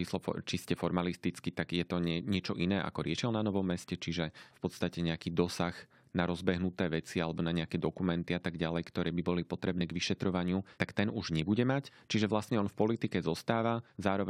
číslo čiste formalisticky, tak je to nie, niečo iné, ako riešil na Novom meste, čiže v podstate nejaký dosah na rozbehnuté veci alebo na nejaké dokumenty a tak ďalej, ktoré by boli potrebné k vyšetrovaniu, tak ten už nebude mať. Čiže vlastne on v politike zostáva, zároveň